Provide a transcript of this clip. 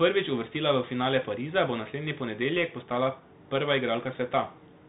prvič uvrstila v finale Pariza, bo naslednji ponedeljek postala prva igralka sveta.